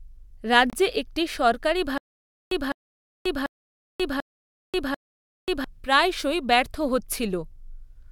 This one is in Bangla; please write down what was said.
রাজ্যে একটি সরকারী প্রায়শই ব্যর্থ হচ্ছিল।